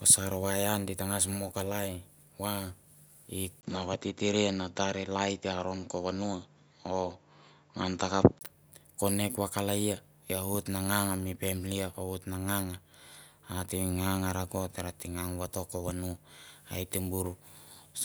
sar wire di tangas mo kalai va it na va titiri na tari lait i aron ko vono o ngan takap connect vakalaia o oit na ngang mi pamili a oit na ngang. A te ngang rakot ate ngang vato ko vono, a e te bor